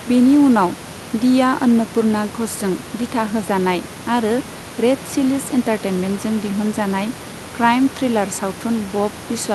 बेनि उनाव दीया अन्नपुर्णा घ'षजों दिथा होजानाय आरो रेड चिलीज एन्टारटेनमेन्टजों दिहुनजानाय क्राइम थ्रिलार सावथुन बब